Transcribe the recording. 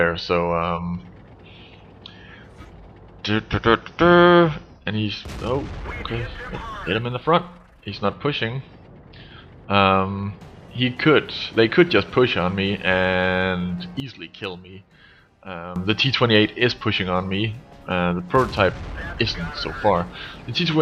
there, so... Um, and he's... oh, okay, hit him in the front. He's not pushing. Um, he could, they could just push on me and easily kill me. Um, the T-28 is pushing on me, uh, the prototype isn't so far. The